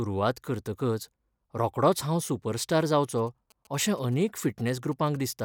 सुरवात करतकच रोखडोच हांव सुपरस्टार जावंचो अशें अनेक फिटनेस ग्रुपांक दिसता